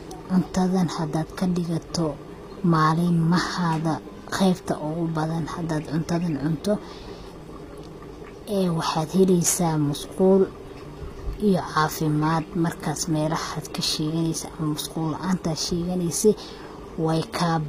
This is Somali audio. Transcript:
cuntada hadad kadhigato malmahaaga qeybta ogu badan hadad cuntadan cunto ee waxad heleysa musqul iyo caafimad markas malahad kasheeganeysid musqul laantad sheganeysid wayka